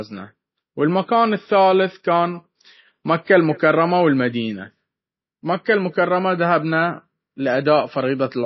والمكان الثالث كان مكة المكرمة والمدينة. مكة المكرمة ذهبنا لأداء فريضة